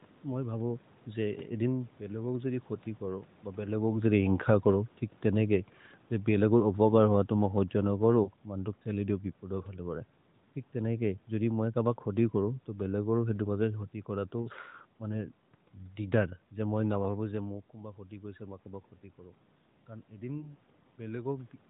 मैं भाभो जे इ दिन बेलेगोग जेरी खोटी करो बा बेलेगोग जेरी हिंखा करो ठीक तेने के जे बेलेगोग अभवागार होगा तो मैं होजजनो करो मां तोप थेले दे। विपरदो भाले बड़ा ठीक तेने के जोड़ी मैं का बाग खोटी करो तो बेलेगोग हे दुबागे खोटी करा तो मने डिदार जे मैं नभाभो जे मो कुम बाग खोटी करी से मां का बाग खोटी करो। तीक तेने के बेलेगोग